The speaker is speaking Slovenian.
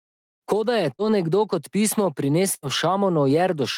Kot da je to nekdo kot pismo prinesel Šamonu Jerdušu.